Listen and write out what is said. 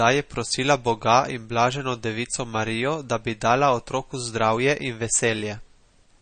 Zdaj je prosila Boga in blaženo devico Marijo, da bi dala otroku zdravje in veselje.